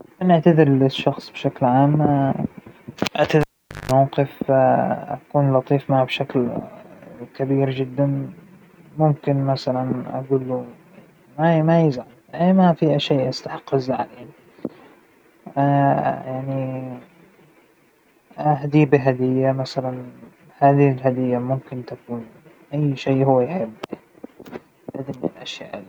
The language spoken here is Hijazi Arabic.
الأعتزار بيكون بحجم الخطأ، إنى أخطأت خطأ مرة فادح بشخص، فلازم لازم الإعتزار يكون مرة كبير ومرة واضح ومرة صريح، ما فى ضرورة للمماطلة بس انت غلط أبس نا غلط، الإعتذار لآزم يكون صريح وبصورة واضحة،